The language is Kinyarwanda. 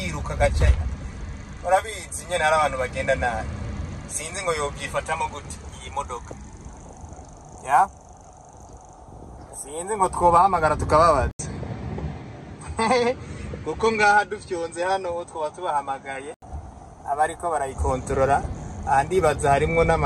yiruka agaca urabizi nyine hari abantu bagenda nabi sinzi ngo yobyifatamo gute iyi ya sinzi ngo twobahamagara tukababaza kuko ngaha dufyonze hano twaba tubahamagaye abari ko barayikontorora ndibaza harimo